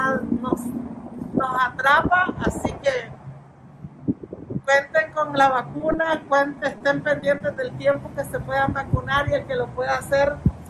nos, nos atrapa, así que la vacuna, cuánto estén pendientes del tiempo que se puedan vacunar y el que lo pueda hacer,